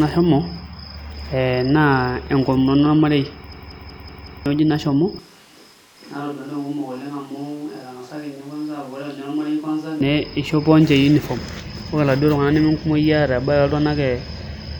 nashomo eh naa enkomono ormarei ewueji nashomo natodua intokiting kumok oleng amu etang'asaki ninye kwanza aaku ore inye ormarei kwanza nei neishopo ninche uniform ore iladuo tung'anak neme nkumoki eeta ebaya oltung'anak e